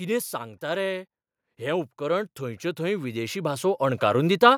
कितें सांगता रे! हें उपकरण थंयचे थंय विदेशी भासो अणकारून दिता?